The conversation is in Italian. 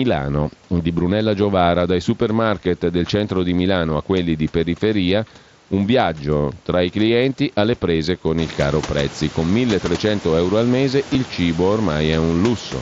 Milano, di Brunella Giovara, dai supermarket del centro di Milano a quelli di periferia. Un viaggio tra i clienti alle prese con il caro prezzi. Con 1300 euro al mese il cibo ormai è un lusso.